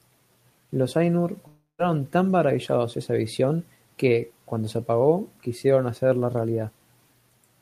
Los Ainur contemplaron tan maravillados esa visión, que, cuando se apagó, quisieron hacerla realidad.